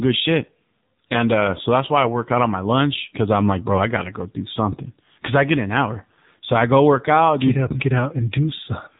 good shit, and uh, so that's why I work out on my lunch because I'm like, bro, I gotta go do something because I get an hour. So I go work out. get up and get out and do something.